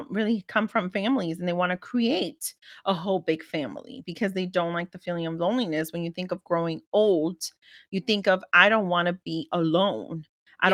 really come from families and they want to create a whole big family because they don't like the feeling of loneliness. When you think of growing old, you think of, I don't want to be alone. I yes.